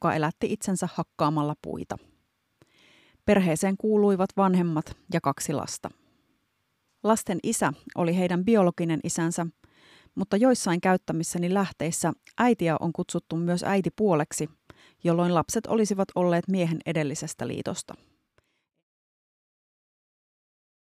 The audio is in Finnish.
joka elätti itsensä hakkaamalla puita. Perheeseen kuuluivat vanhemmat ja kaksi lasta. Lasten isä oli heidän biologinen isänsä, mutta joissain käyttämissäni lähteissä äitiä on kutsuttu myös äitipuoleksi, jolloin lapset olisivat olleet miehen edellisestä liitosta. En siis ole varma tuosta lasten ja